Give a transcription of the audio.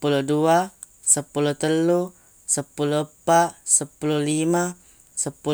dua seppulo tellu seppulo eppa seppulo lima seppulo